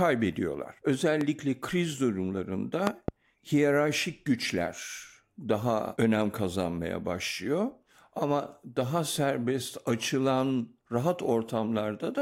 kaybediyorlar. Özellikle kriz durumlarında hiyerarşik güçler daha önem kazanmaya başlıyor ama daha serbest açılan rahat ortamlarda